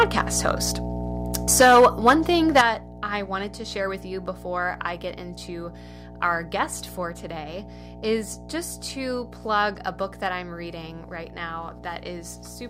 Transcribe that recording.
podcast host. So, one thing that I wanted to share with you before I get into our guest for today is just to plug a book that I'm reading right now that is super